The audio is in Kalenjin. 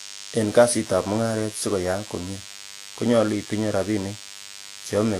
En kasisiekab mungaret sikoyaak komie, konyolu itinye rabinik che yome